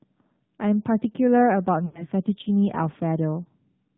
I am particular about Fettuccine Alfredo